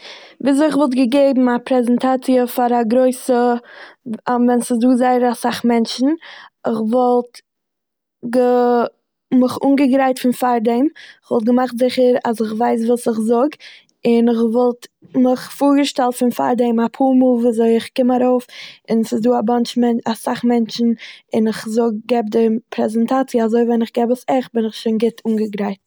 וויזוי כ'וואלט געגעבן א פרעזענטאציע פאר א גרויסע- ווען סאיז דא זייער אסאך מענטשן. איך וואלט גע- מיך אנגעגרייט פון פארדעם, כ'וואלט געמאכט זיכער אז איך ווייס וואס איך זאג, און איך וואלט מיך פארגעשטעלט פון פארדעם אפאר מאל וויזוי איך קום ארויף און ס'איז דא א באנטש- אסאך מענטשן און איך זאג די פרעזענטאציע. אזוי ווען איך געב עס עכט בין איך שוין גוט אנגעגרייט.